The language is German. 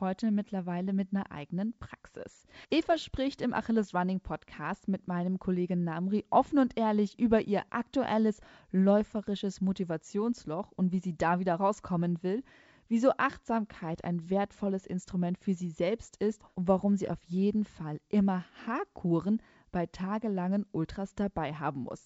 mittlerweile mit einer eigenen Praxis. Eva spricht im Achilles Running Podcast mit meinem Kollegen Namri offen und ehrlich über ihr aktuelles läuferisches Motivationsloch und wie sie da wieder rauskommen will wieso Achtsamkeit ein wertvolles Instrument für sie selbst ist und warum sie auf jeden Fall immer Haarkuren bei tagelangen Ultras dabei haben muss.